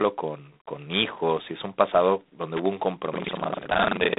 con, con hijos, si es un pasado donde hubo un compromiso más grande,